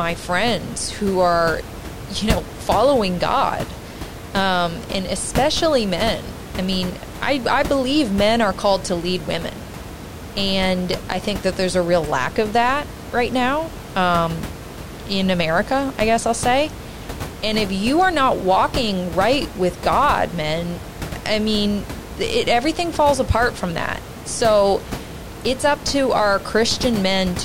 friends who are you know, following God. Um, and especially men. I mean, I, I believe men are called to lead women. And I think that there's a real lack of that right now um, in America, I guess I'll say. And if you are not walking right with God, men, I mean, it, everything falls apart from that. So it's up to our Christian men to